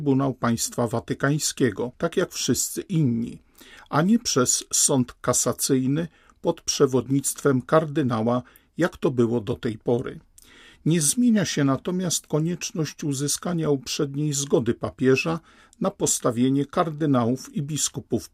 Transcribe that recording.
Trybunał Państwa Watykańskiego, tak jak wszyscy inni, a nie przez sąd kasacyjny pod przewodnictwem kardynała, jak to było do tej pory. Nie zmienia się natomiast konieczność uzyskania uprzedniej zgody papieża na postawienie kardynałów i biskupów